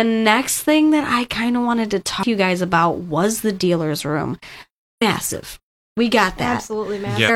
next thing that I kind of wanted to talk to you guys about was the dealer's room. Massive. We got that. Absolutely massive. there